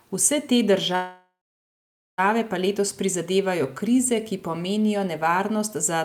Vse te države pa letos prizadevajo krize, ki pomenijo nevarnost za